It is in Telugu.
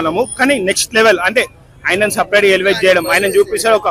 మనము కానీ నెక్స్ట్ లెవెల్ అంటే ఆయన సపరేట్ ఎలివేట్ చేయడం ఆయన చూపిస్తారు ఒక